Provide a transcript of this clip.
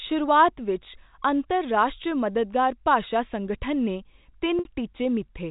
ਸ਼ੁਰੂਆਤ ਵਿੱਚ ਅੰਤਰ ਰਾਸ਼ਟਰੀ ਮਦਦਗਾਰ ਭਾਸ਼ਾ ਸੰਗਠਨ ਨੇ ਤਿੰਨ ਟੀਚੇ ਮਿੱਥੇਃ